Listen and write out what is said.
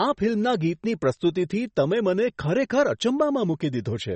આ ફિલ્મના ગીતની પ્રસ્તુતિથી તમે મને ખરેખર અચંબામાં મૂકી દીધો છે!